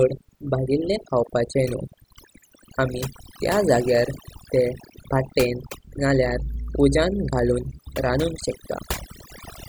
बाजीले खावपाचेन्छू। आमी त्या जाग्यार तेह भट्टिन नाळ्यार उजां गालून रानुंग शकता।